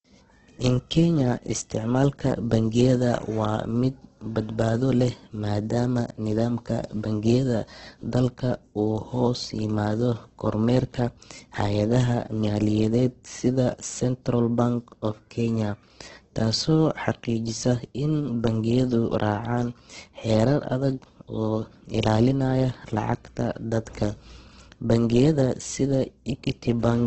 In Kenya, isticmaalka bangiyada waa mid badbaado leh maadaama nidaamka bangiyada dalka uu hoos yimaado kormeerka hay’adaha maaliyadeed sida Central Bank of Kenya, taasoo xaqiijisa in bangiyadu raacaan xeerar adag oo ilaalinaya lacagta dadka. Bangiyada sida Equity Bank,